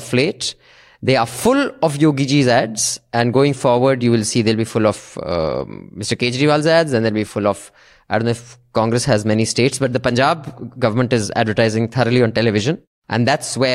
of late, they are full of Yogiji's ads. And going forward, you will see they'll be full of uh, um, Mr. Kejriwal's ads and they'll be full of I don't know if Congress has many states, but the Punjab government is advertising thoroughly on television. And that's where